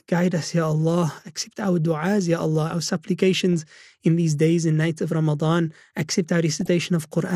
guide us, Ya Allah, accept our du'as, Ya Allah, our supplications in these days and nights of Ramadan, accept our recitation of